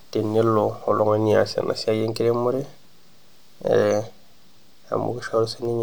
tenelo oltungani aas ena siai enkiremore ,amu kishoru siininye